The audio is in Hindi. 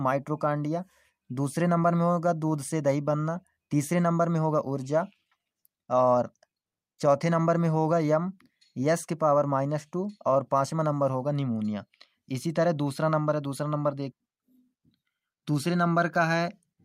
माइट्रोकांडिया दूसरे नंबर में होगा दूध से दही बनना तीसरे नंबर में होगा ऊर्जा और चौथे नंबर में होगा यम यस के पावर माइनस टू और पांचवा नंबर होगा निमोनिया इसी तरह दूसरा नंबर है दूसरा नंबर देख दूसरे नंबर का है